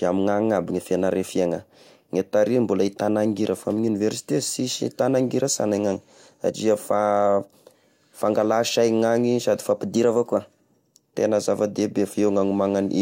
amy ny agny aby ny fiagnara ny fiaigna, ny tary mbola ahitana angira fa amy oniversite sisy ahitana angira sana ny agny satria afa fangala saigna agny sady fampidira avao koa, tegna zava-dehibe fy eo no agnomanany